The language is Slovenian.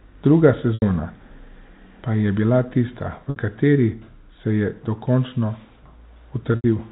Druga sezona pa je bila tista, v kateri se je dokončno utrdil.